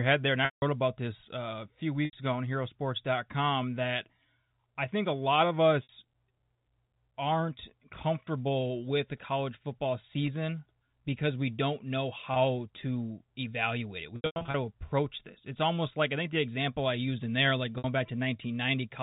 head there. And I wrote about this uh, a few weeks ago on HeroSports.com that I think a lot of us aren't comfortable with the college football season because we don't know how to evaluate it. We don't know how to approach this. It's almost like I think the example I used in there, like going back to 1990,